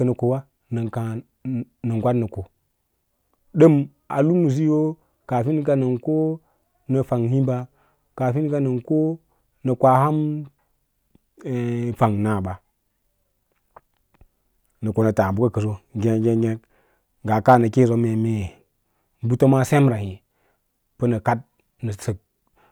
kənə kowa nən kaã nə gwad nə ko dən a lamu biyo kaafin nənko a ham fang himba ba kaafin ka nə ko aham fang naah ɓa nə ko nə taa bəka kənso ngěƙ-ngěk kənso ngaa kaa nə kěě səwa mee mee bə tomaa semra hê pə nə kaɗnə sək